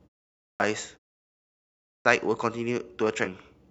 otherwise site will continue to attract own